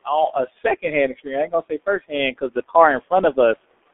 all, a second hand experience. I ain't gonna say first hand because the car in front of us